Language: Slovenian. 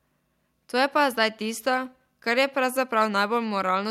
To je pa zdaj tisto, kar je pravzaprav najbolj moralno